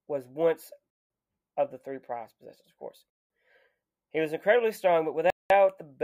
was once of the three prized possessions, of course. He was incredibly strong, but without the